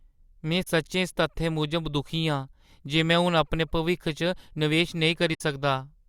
में सच्चैं इस तत्थै मूजब दुखी आं जे में हून अपने भविक्ख च नवेश नेईं करी सकदा।